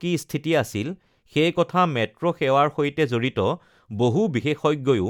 কি স্থিতি আছিল সেই কথা মেট্ৰো সেৱাৰ সৈতে জড়িত বহু বিশেষজ্ঞয়ো